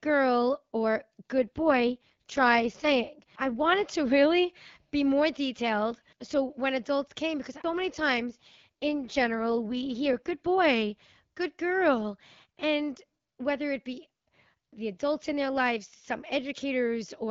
girl, or good boy, try saying. I wanted to really be more detailed. So when adults came, because so many times in general we hear good boy, good girl, and whether it be the adults in their lives, some educators, or